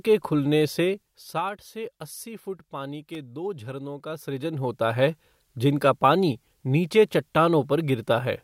के खुलने से साठ से अस्सी फ़ुट पानी के दो झरनों का सृजन होता है जिनका पानी नीचे चट्टानों पर गिरता है।